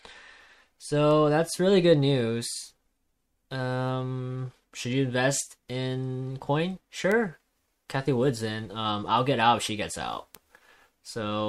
So that's really good news. Um, should you invest in coin? Sure. Cathie Woods in. Um, I'll get out if she gets out. So